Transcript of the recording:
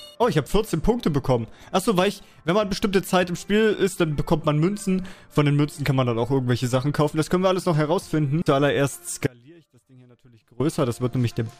Oh, ich habe 14 Punkte bekommen. Achso, weil ich, wenn man eine bestimmte Zeit im Spiel ist, dann bekommt man Münzen. Von den Münzen kann man dann auch irgendwelche Sachen kaufen. Das können wir alles noch herausfinden. Zuallererst skaliere größer. Das wird nämlich der